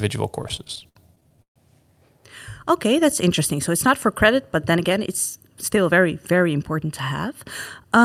individual courses? okay, that's interesting. So it's not for credit, but then again, it's still very, very important to have.